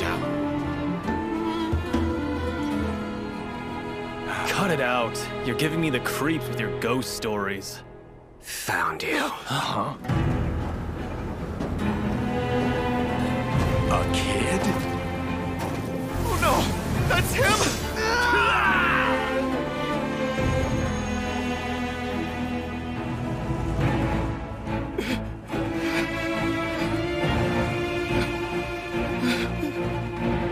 down. Cut it out. You're giving me the creeps with your ghost stories. Found you. Uh huh?